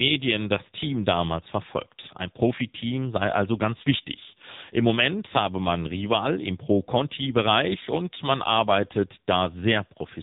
Medien das Team damals verfolgt. Ein Profiteam sei also ganz wichtig. Im Moment habe man Rival im Pro-Conti-Bereich und man arbeitet da sehr